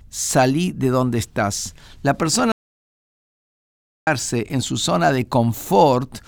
salir de donde estás. La persona quedarse en su zona de confort,